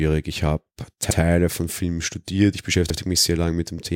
schwierig. Ich habe Teile von Filmen studiert. Ich beschäftige mich sehr lange mit dem Thema